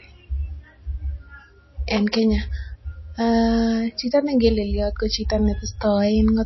en Kenya um chito ne ngeleliot ko chito nebistoen